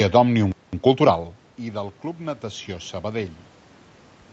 d'Òmnium Cultural i del Club Natació Sabadell.